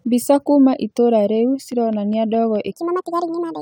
Mbĩca kũma ĩtũra rĩu cĩronanĩa ndogo ĩkĩuma matĩgarĩnĩ ma ndege